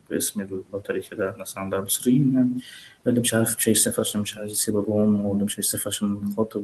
باسم اللوتري كده ناس عندها مصريين يعني اللي مش عارف مش هيسافر عشان مش عايز يسيب ابوهم واللي مش هيسافر عشان خاطب واللي